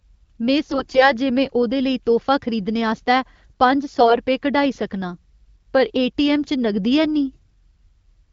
में सोचेआ जे में ओह्दे लेई तोह्फा खरीदने आस्तै पंज सौ रपेऽ कढाई सकनां। पर ए.टी.ऐम्म. च नगदी हैन्नी ।